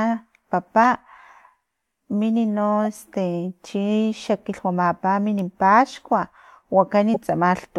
papa mini no este chixa kilhumapa mini paxkua wakani tsama